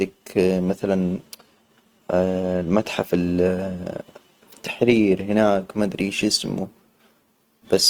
مثلا المتحف ال- التحرير هناك ما أدري شو اسمه،